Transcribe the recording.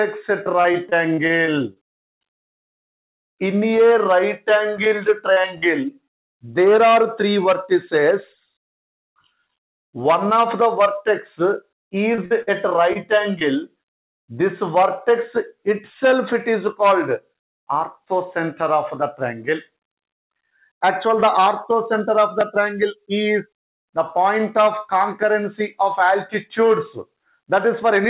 at right angle. In a right angled triangle, there are three vertices. One of the vertex is at right angle. This vertex itself it is called orthocenter of the triangle. Actually, the orthocenter of the triangle is the point of concurrency of altitudes. That is for any